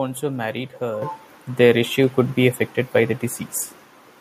married her, their issue could be affected by the disease.